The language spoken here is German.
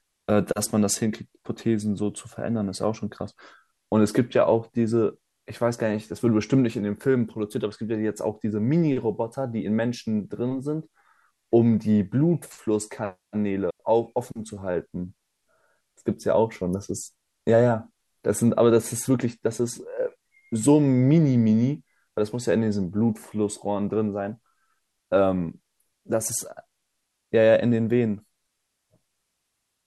Äh, dass man das hinkriegt, Prothesen so zu verändern, ist auch schon krass. Und es gibt ja auch diese, ich weiß gar nicht, das wurde bestimmt nicht in dem Film produziert, aber es gibt ja jetzt auch diese Mini-Roboter, die in Menschen drin sind, um die Blutflusskanäle auch offen zu halten. Das gibt es ja auch schon. Das ist, ja, ja. Das sind, aber das ist wirklich, das ist äh, so mini, mini, weil das muss ja in diesen Blutflussrohren drin sein. Ähm, das ist, ja, ja, in den Venen.